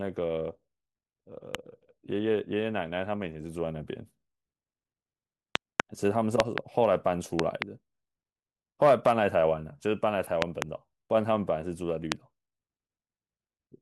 那个呃爷爷爷爷奶奶他们也是住在那边，其实他们是后后来搬出来的，后来搬来台湾了，就是搬来台湾本岛，不然他们本来是住在绿岛，